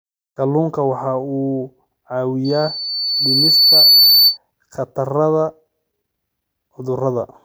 Kalluunku waxa uu caawiyaa dhimista khatarta cudurrada.